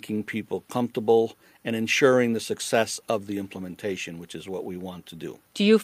people comfortable and ensuring the success of the implementation, which is what we want to do. Do you